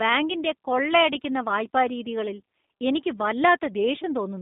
ബാങ്കിന്‍റെ കൊള്ളയടിക്കുന്ന വായ്പാ രീതികളിൽ എനിക്ക് വല്ലാത്ത ദേഷ്യം തോന്നുന്നു